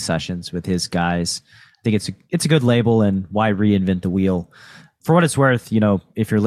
sessions with his guys. I think it's a, it's a good label and why reinvent the wheel for what it's worth, you know, if you're